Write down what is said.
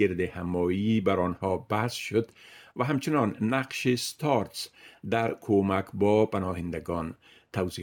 گرد همایی بر آنها بحث شد و همچنان نقش ستارتس در کمک با پناهندگان توضیحات